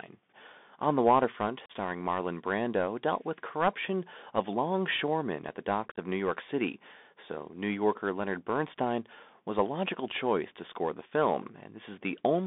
On the Waterfront, starring Marlon Brando, dealt with corruption of longshoremen at the docks of New York City, so New Yorker Leonard Bernstein was a logical choice to score the film, and this is the only